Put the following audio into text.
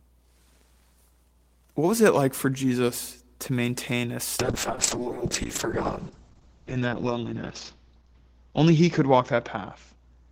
what was it like for Jesus to maintain a steadfast loyalty for God in that loneliness? Only He could walk that path.